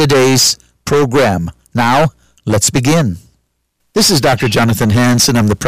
today's program. Now, let's begin. This is Dr. Jonathan Hanson. I'm the